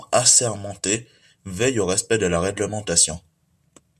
assermentés, veillent au respect de la réglementation.